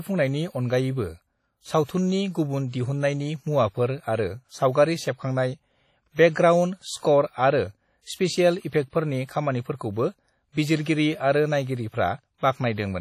दिन्थिफुंनायनि अनगायैबो, सावथुननि गुबुन दिहुन्नायनि मुवाफोर आरो सावगारि सेबखांनाय, बेकग्राउन्द स्कर आरो स्पेसियेल इफेक्टफोरनि खामानिफोरखौबो बिजिरगिरि आरो नायगिरिफ्रा बाखनायदोंमोन।"